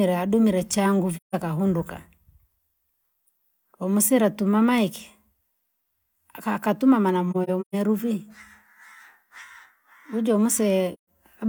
adomire changu vii akahunduka, umsire atuma maiki. Akaka tuma maramoja mweru vii ujomusee